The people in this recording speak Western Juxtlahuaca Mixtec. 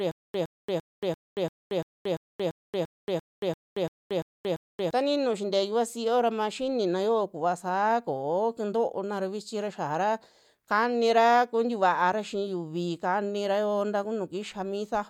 taninu xintee yuvasio ra maxinina yoo kuva saa ko'o katoona vichi ra xiara kanira, kuntivara xiñuvi kanirao naku nuju kixa mi